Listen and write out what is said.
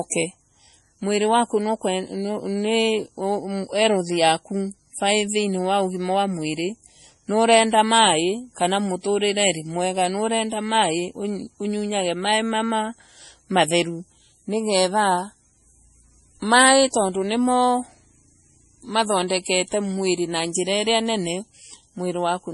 Mwiri waku ni No Nu Health yaku vai thiini wa mwiri waku. nurenda mai. kana vai muturirei mwega niurenda mai unyunyago mai mama matheru nigetha Mai tondu nimo mathondekere mwiri na njira iria nene. mwiri waku